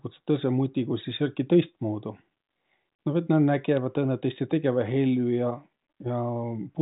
tõõsõq mutiguq sis jälki tõistmuudu. No vet nä nägeväq tõõnõtõist ja tegeväq hellü ja, ja